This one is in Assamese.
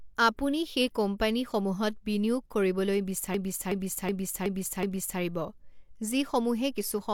আপুনি সেই কোম্পানীসমূহত বিনিয়োগ কৰিবলৈ বিচাৰিব যিসমূহে কিছুসময়